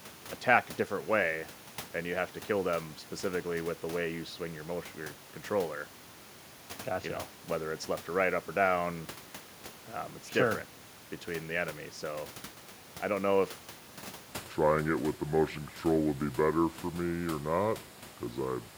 attack a different way, and you have to kill them specifically with the way you swing your motion your controller. Gotcha. You know whether it's left or right, up or down, um, it's sure. different between the enemy. So I don't know if trying it with the motion control would be better for me or not because I